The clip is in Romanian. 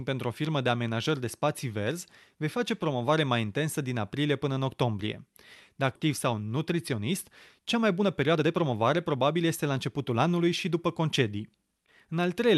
pentru o firmă de amenajări de spații verzi, vei face promovare mai intensă din aprilie până în octombrie. Dacă sportiv sau un nutriționist, cea mai bună perioadă de promovare probabil este la începutul anului și după concedii. În al treilea